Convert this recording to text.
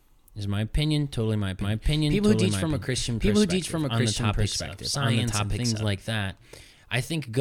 is my opinion, totally my opinion. People who teach from a Christian perspective on the topics of science and things like that, I think